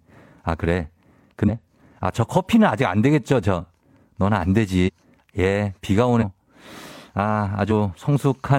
아, 그래. 근데 왜? 아, 저 커피는 아직 안 되겠죠, 저. 넌안 되지. 예, 비가 오네요. 아, 아주 성숙한